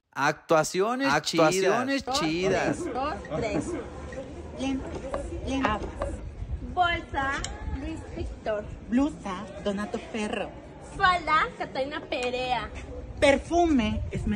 Actuaciones chidas. Dos, tres. Lentes. Ava. Bolsa. Luis Víctor. Blusa. Donato Ferro. Falda. Catalina Perea. Perfume. Esmeralda